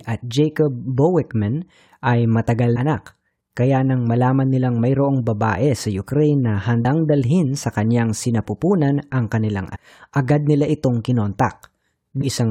at Jacob Bowickman ay matagal anak. Kaya nang malaman nilang mayroong babae sa Ukraine na handang dalhin sa kanyang sinapupunan ang kanilang agad nila itong kinontak. isang